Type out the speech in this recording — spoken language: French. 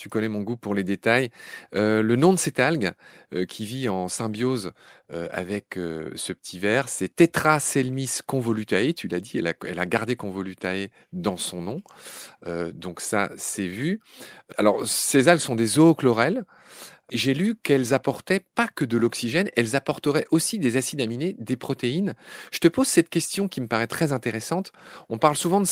tu connais mon goût pour les détails. Euh, le nom de cette algue euh, qui vit en symbiose avec ce petit verre, c'est Selmis convolutae. Tu l'as dit, elle a, elle a, gardé convolutae dans son nom. donc ça, c'est vu. Alors ces algues sont des zoochlorelles j'ai lu qu'elles apportaient pas que de l'oxygène, elles apporteraient aussi des acides aminés, des protéines. Je te pose cette question qui me paraît très intéressante. On parle souvent de